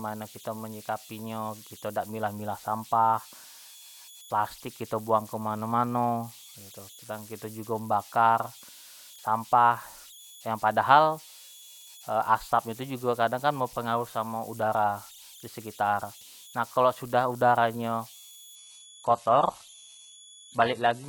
mano kito menyikapi nyo, kito dak milah-milah sampah, plastik kito buang kemano-mano gitu, dan kito jugp membakar sampah yang padahal asap nyo tu jugo kadang berpengaruh samo udara di sekitar, nah kalo sudah udara nyo kotor, balek lagi kan